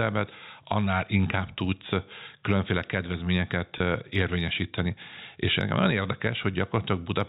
jövedelmet, annál inkább tudsz különféle kedvezményeket eh, érvényesíteni. És engem olyan érdekes, hogy gyakorlatilag Budapesten